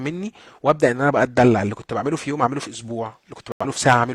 مني وابدا ان انا بقى اتدلع اللي كنت بعمله في يوم اعمله في اسبوع اللي كنت بعمله في ساعة اعمله